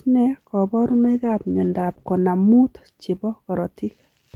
ne kabarunoik ap miondoop konam muut chepo korotik?